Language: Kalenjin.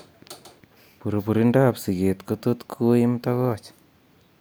Burburindab sikeet kotot kuiim togoch